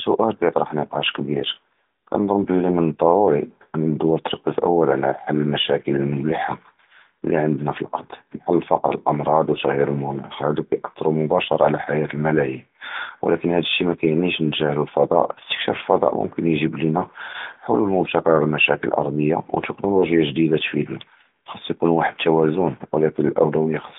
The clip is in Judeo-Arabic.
סוּאַל כִּיַּטְרַח נְקַאש קְבִיר, כּנְצַנּ בְּלִי מִן הַדַּרּוּרִיָּאן אִן הַדּוֹלָה תְּרַכִּז אוּלָא עַל חַלּ הַמַּשָּׁאקִיל הַמֻּלְחָה לִי עֲנְדְנָא פִי הָאָרֶץ, בְּחָאל הַפֻּקְר, הַאֻמְרָאד וְתַּغְיֵּיר הַמְּנָאח, הַדָּא כִּיתְאַתִּיר מֻבָּשַׁר עַל חַיַּאת הַמַּלּיּוֹנַאת, וְלָקִין הַדָּא שִׁי מַא כִּיַּעְנִי נְתַגָּהְּלוּ אֶת הַפַּצַ'א, אִסְתִּכְשַּׁאפ הַפַּצַ'א מֻכְנָה יְגִ'יב לִינָא חֻלוּל מֻבְתַכְּרָה לִמַּשָּׁאקִיל אֲרְדִיָּה וְטֶכְנוֹלוֹגְיָה גְּדִידָה תְּפִידְנָא, חַאסוּ יִקוּן וַחְד תַּוַאזּוּן וְלָקִין הָאוּלּוּיָה חַאס